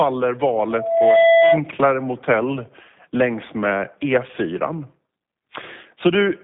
faller valet på ett enklare motell längs med E4. Så du